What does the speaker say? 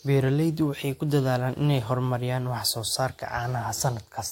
Beeraleydu waxay ku dadaalaan inay horumariyaan wax soo saarka caanaha sannad kasta.